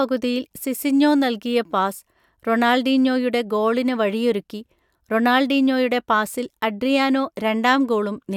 പകുതിയിൽ സിസിഞ്ഞോ നൽകിയ പാസ് റൊണാൾഡീഞ്ഞോയുടെ ഗോളിന് വഴിയൊരുക്കി, റൊണാൾഡീഞ്ഞോയുടെ പാസിൽ അഡ്രിയാനോ രണ്ടാം ഗോളും